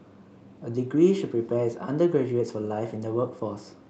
a degree should prepare its undergraduates for life in the workforce